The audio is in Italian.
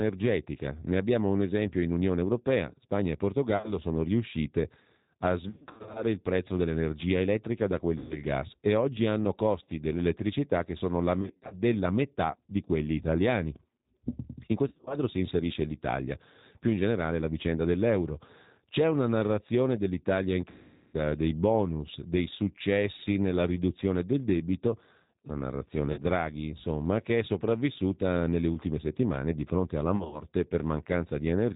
energetica. Ne abbiamo un esempio in Unione Europea. Spagna e Portogallo sono riuscite a svincolare il prezzo dell'energia elettrica da quello gas e oggi hanno costi dell'elettricità che sono la metà della metà di quelli italiani. In questo quadro si inserisce l'Italia, più in generale la vicenda dell'euro. C'è una narrazione dell'Italia in crescita, dei bonus, dei successi nella riduzione del debito, la narrazione Draghi, insomma, che è sopravvissuta nelle ultime settimane di fronte alla morte per mancanza di energia